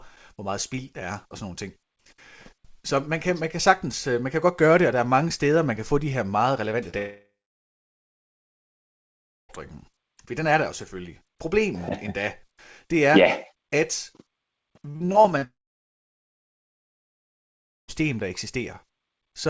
hvor meget spild der er, og sådan nogle ting. Så man kan, man kan sagtens, øh, man kan godt gøre det, og der er mange steder, man kan få de her meget relevante data Udfordringen, for den er der jo selvfølgelig, problemet endda, det er, ja. at når man system, der eksisterer, så